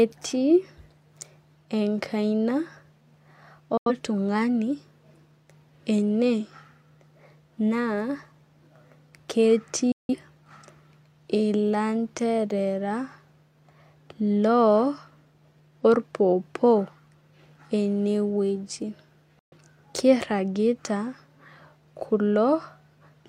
ketii enkaina oltung'ani ene naa ketii ilanterera loo orpopo eneweji. Keiragira kulo